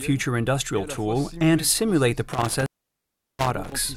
future industrial tool and simulate the products,